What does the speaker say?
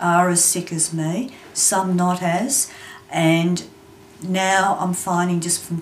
are as sick as me, some not as, and now I'm finding just from